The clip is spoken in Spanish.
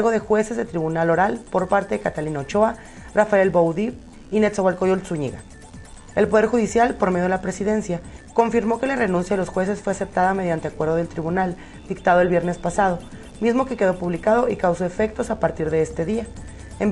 de jueces de tribunal oral por parte de Catalina Ochoa, Rafael Boudí y Netzahualcoyol Zúñiga. El Poder Judicial, por medio de la Presidencia, confirmó que la renuncia de los jueces fue aceptada mediante acuerdo del Tribunal, dictado el viernes pasado, mismo que quedó publicado y causó efectos a partir de este día. En